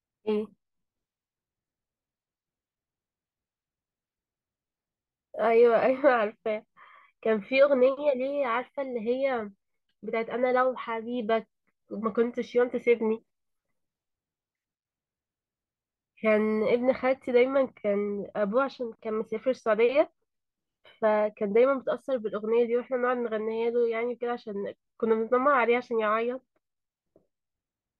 ايه ايوه ايوه عارفاه كان في اغنيه ليه عارفه اللي هي بتاعت انا لو حبيبك ما كنتش يوم تسيبني كان ابن خالتي دايما كان ابوه عشان كان مسافر السعوديه فكان دايما بتأثر بالأغنية دي واحنا نقعد نغنيها له يعني كده عشان كنا بنتنمر عليه عشان يعيط